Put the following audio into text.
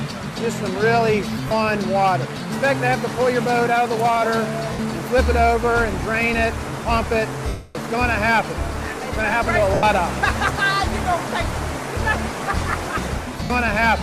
just some really fun water. Expect to have to pull your boat out of the water, and flip it over and drain it, and pump it. It's going to happen. It's going to happen to a lot of them. It's going to happen.